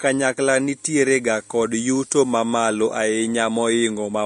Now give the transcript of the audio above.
kanyakla nitiere ga kod yuto mamalo ahinya moingo